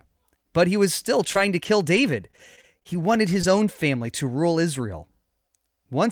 but he was still trying to kill David. He wanted his own family to rule Israel. Once